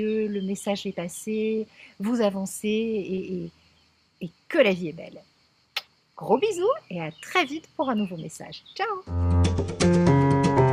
le message est passé, vous avancez et, et que la vie est belle. Gros bisous et à très vite pour un nouveau message. Ciao